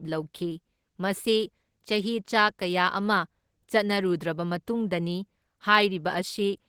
ꯂꯧꯈꯤ, ꯃꯁꯤ ꯆꯍꯤꯆꯥ ꯀꯌꯥ ꯑꯃ ꯆꯠꯅꯔꯨꯗ꯭ꯔꯕ ꯃꯇꯨꯡꯗꯅꯤ, ꯍꯥꯏꯔꯤꯕ ꯑꯁꯤ